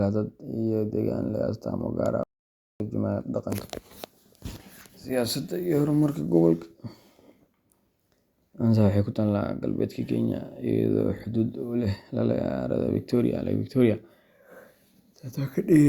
helaa dad iyo degaan leh astaamo gaar ah turjumaya dhaqanka, siyaasadda, iyo horumarka gobolka. Nyanza waxay ku taallaa galbeedka Kenya, iyadoo xuduud la leh harada Victoria Lake Victoria, taasoo